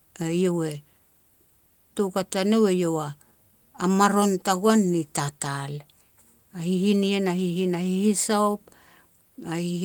Eiau e, toukat tanou eiau a maron tagoan ni tatal. A hihin nien a hihin a hihisaop, a hihin